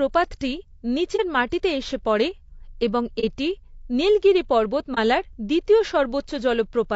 প্রপাতটি নিচের মাটিতে এসে পড়ে এবং এটি নীলগিরি পর্বতমালার দ্বিতীয় সর্বোচ্চ জলপ্রপাত।